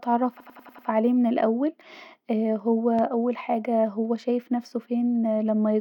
اتعرف عليه من الاول هو أول حاجه هو شايف نفسه فين لما